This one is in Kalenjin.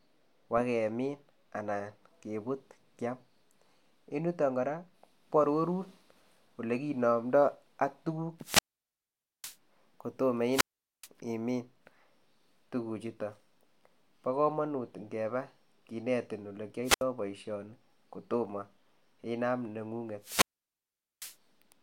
kemiin anan kebuut keyaam ko aroruun ole kinamndai ak tuguuk koitamaah imiin tuguuk chutoon bo kamanut kebaa konetiin ole kiyaitaa boisioni kotomah inam nengunget